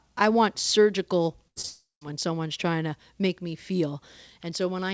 i want surgical precision when someone's trying to make me feel and so when i